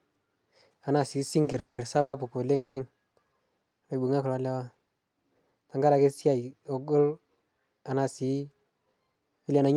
na sinkir sapuk oleng naibungavkulo lrwa tengaraki esiai nagol egira